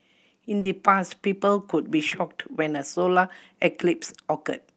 in the past people could be shocked when a solar eclipse occurred